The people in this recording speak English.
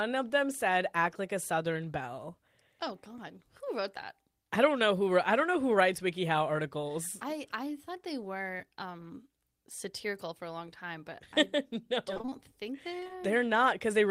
of them said, "Act like a Southern belle." Oh God, who wrote that? I don't know who. I don't know who writes WikiHow articles. I I thought they were um satirical for a long time, but I no. don't think they're they're not because they